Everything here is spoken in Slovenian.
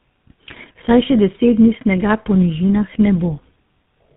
Vsaj še deset dni snega po nižinah ne bo.